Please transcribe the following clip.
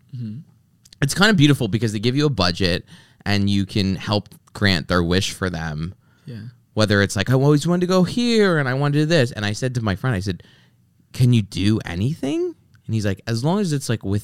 Mm-hmm. It's kind of beautiful because they give you a budget and you can help grant their wish for them. Yeah. Whether it's like, I always wanted to go here and I wanted to do this. And I said to my friend, I said, Can you do anything? And he's like, As long as it's like within